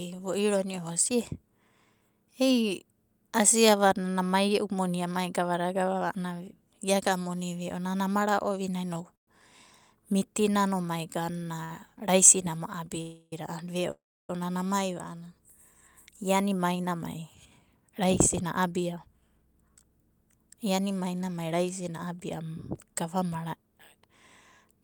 vo eronio vo sia, "ae, a'sia ava nana nai e'u moni a mai gavada agavava. Ana veo, iagana moni veo nana ama ra ovinai noku, miti nano mai gana raisi na ama abiada ana veo. Nana mai va anana, ianimai namai raisi na